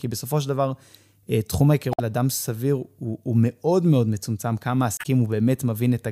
כי בסופו של דבר אה, תחום ההיכרות של אדם סביר הוא, הוא מאוד מאוד מצומצם, כמה עסקים הוא באמת מבין את